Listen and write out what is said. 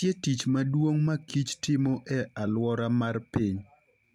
tich maduong' ma kich timo e alwora mar piny.